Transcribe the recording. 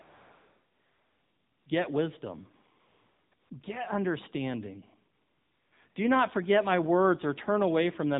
Get wisdom, get understanding. Do not forget my words or turn away from them.